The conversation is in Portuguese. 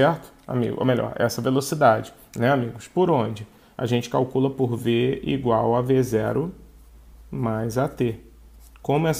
certo? amigo, ou melhor, essa velocidade, né, amigos? Por onde? A gente calcula por v igual a v0 mais at. Como essa